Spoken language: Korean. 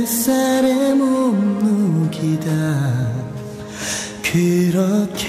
햇살에 못 녹이다 그렇게